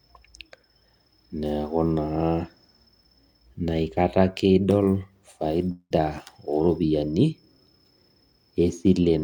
neaku na inakata ake idol faidai oropiyiani esile